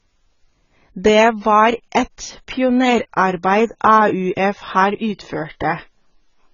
- Det var et pionerarbeid AUF her utførte.